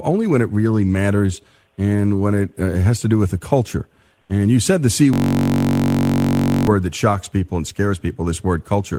only when it really matters and when it, uh, it has to do with the culture. And you said the C word that shocks people and scares people. This word culture.